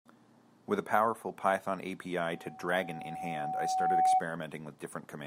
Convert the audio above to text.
With a powerful Python API to Dragon in hand, I started experimenting with different